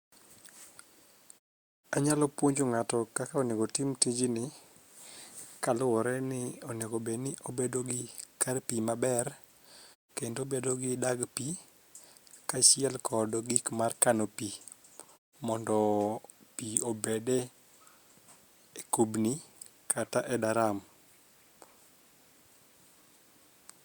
Anyalo puonjo ng'ato kaka onego tim tijni kaluwore ni onego bed ni obedo gi kar pii maber kendo bedo gi dag pii kaachiel kod gik mar kano pii mondo pii obede kubni kata e daram.